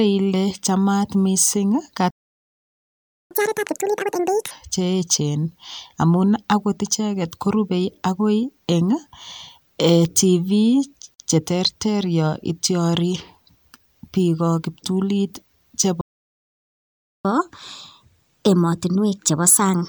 Ile Chamat mising katyaret ab kiptulit akot eng piik cheechen amun akot icheget korubei akoi eng TV cheterter yo ityori piiko kiptulit chebo emotinwek chebo sang